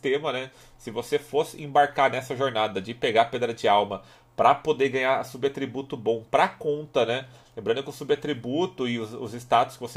sistema, né? Se você fosse embarcar nessa jornada de pegar a pedra de alma para poder ganhar subatributo bom pra conta, né? Lembrando que o subatributo e os, os status que você